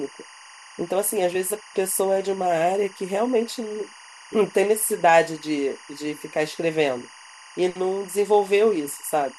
Então, assim, às vezes a pessoa é de uma área que realmente não, não tem necessidade de, de ficar escrevendo. E não desenvolveu isso, sabe?